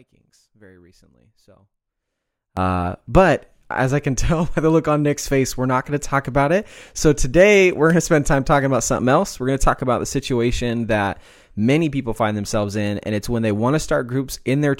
uh, but as I can tell by the look on Nick's face, we're not going to talk about it. So today we're going to spend time talking about something else. We're going to talk about the situation that many people find themselves in, and it's when they want to start groups in their